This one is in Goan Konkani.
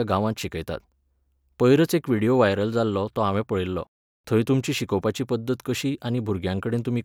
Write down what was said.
गांवांत शिकयतात. पयरच एक विडिओ वायरल जाल्लो तो हांवें पळयल्लो. थंय तुमची शिकोपाची पद्दत कशी आनी भुरग्यांकडेन तुमी